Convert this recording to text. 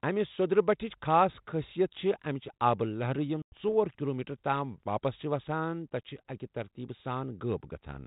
امہِ سوٚدرٕ بٹھٕچ خاص خٲصیت چھِ أمچہِ آبہٕ لہرٕ یِم ژۄر کلومیٹر تام واپس چھِ وسان تہٕ چھِ اکہِ ترتیٖب سان غٲب گژھان۔